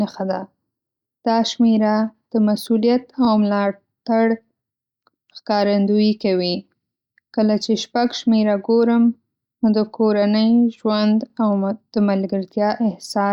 نښه ده ۶. دا شمېره د مسوولیت او ملاتړ ښکارندويي کوي. کله چې ۶ شمېره ګورم، نو د کورنۍ ژوند او د ملګرتیا احساس